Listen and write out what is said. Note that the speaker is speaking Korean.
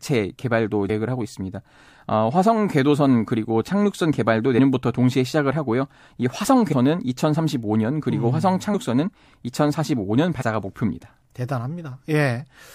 개발도 계획을 하고 있습니다. 어, 화성 궤도선 그리고 착륙선 개발도 내년부터 동시에 시작을 하고요. 이 화성 궤도선은 2035년 그리고 음. 화성 착륙선은 2045년 발사가 목표입니다. 대단합니다. 예.